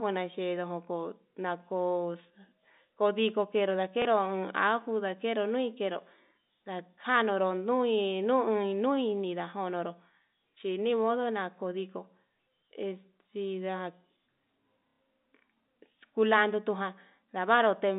vanguina chenro ko'o, nakox kondiko kenro ndakero ajo nakero nakero nui kenró ndajnuru nui, ninu uin nui ndajonoro chinimodo nakuni ngo estida kulandu tuján ndavaru ten